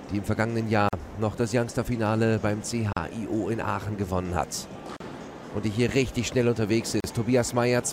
die im vergangenen Jahr noch das Youngster-Finale beim CHIO in Aachen gewonnen hat und die hier richtig schnell unterwegs ist. Tobias Meyer